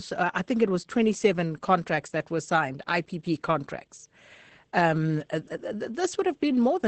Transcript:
Uh, I think it was 27 contracts that were signed, IPP contracts. Um, uh, this would have been more